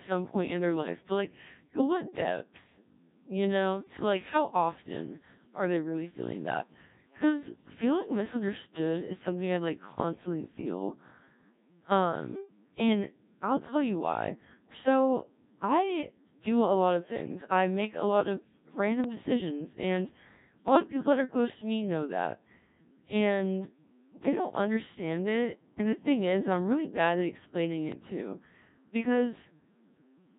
some point in their life, but like to what depth? You know, to like how often are they really feeling that? Cuz feeling misunderstood is something I like constantly feel. Um and I'll tell you why. So, I do a lot of things. I make a lot of random decisions and a lot of people that are close to me know that. And they don't understand it and the thing is, I'm really bad at explaining it too because